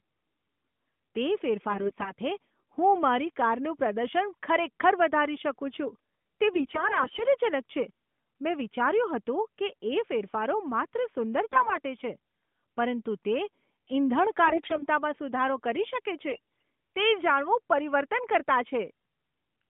તે ફેરફારો સાથે હું મારી કારનું પ્રદર્શન ખરેખર વધારી શકું છું, તે વિચાર આશ્ચર્યજનક છે. મેં વિચાર્યું હતું કે એ ફેરફારો માત્ર સુંદરતા માટે છે, પરંતુ તે ઇંધણ કાર્યક્ષમતામાં સુધારો કરી શકે છે, તે જાણવું પરિવર્તનકર્તા છે.